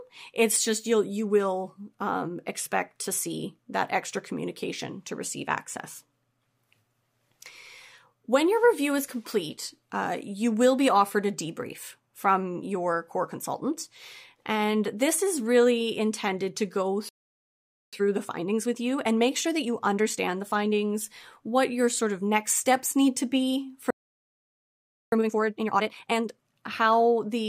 It's just you'll you will um, expect to see that extra communication to receive access. When your review is complete, uh, you will be offered a debrief from your COR consultant. And this is really intended to go through the findings with you and make sure that you understand the findings, what your sort of next steps need to be for moving forward in your audit, and how